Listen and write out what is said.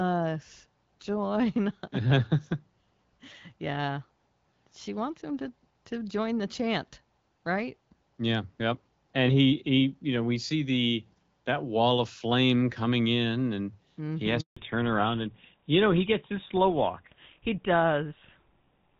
know, us yeah. join us yeah she wants him to to join the chant, right? Yeah. Yep. And he he you know we see the that wall of flame coming in, and mm-hmm. he has turn around, and you know he gets his slow walk. He does.